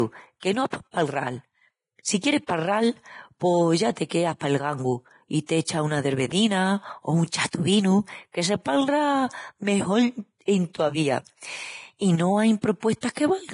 i la verdá, me queé comu que pa essu lo hagu en casa i lo desfrutu más. Si anguna vés me dan las perras pa un restorán d'essus de tres estrellas ya me puei gustal porque si no se van a recordal